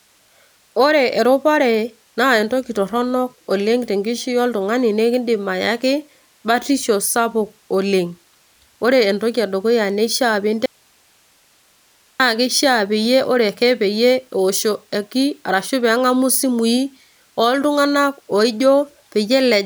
Ore eropare, naa entoki torronok oleng' tenkishui oltung'ani na ekidim ayaki batisho sapuk oleng'. Ore entoki edukuya neishaa ninteng'en keishaa Ore ake peyie eoshoki arashu peng'amu isimui, oltung'ani oijon peyie